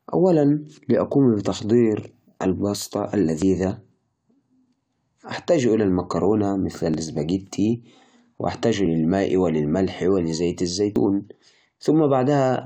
مفروم ونقليه لحد ما يصير دهبي. بعدين نضيف لحم، ونحركه مع البصل شوي، بعدين نضيف الطماطم والبهارات، ونقلب الكل مع بعض. بعد كدا نضيف الأرز والماء، ونخليها تطبخ على نار